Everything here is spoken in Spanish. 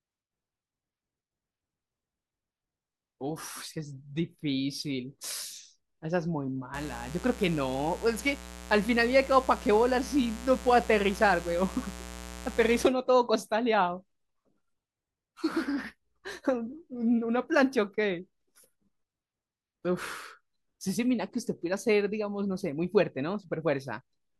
uf, es que es difícil. Esa es muy mala. Yo creo que no. Pues Es que al final ya quedado para qué volar si no puedo aterrizar, weón. Aterrizo no todo costaleado. Una plancha, ¿o qué? Uf. Sí, sí, mira que usted pudiera ser, digamos, no sé, muy fuerte, ¿no? Super fuerza.